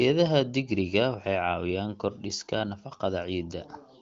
Geedaha digiriga waxay caawiyaan korodhsiga nafaqada ciidda.